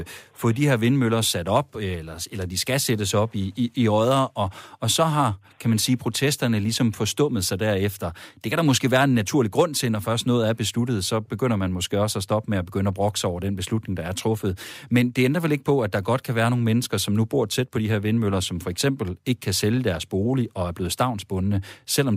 fået de her vindmøller sat op, eller, eller de skal sættes op i, i, i Odder, og, og så har, kan man sige, protesterne ligesom forstummet sig derefter. Det kan der måske være en naturlig grund til, når først noget er besluttet, så begynder man måske også at stoppe med at begynde at brokse over den beslutning, der er truffet. Men det ændrer vel ikke på, at der godt kan være nogle mennesker, som nu bor tæt på de her vindmøller, som for eksempel ikke kan sælge deres bolig og er blevet stavnsbundne, selvom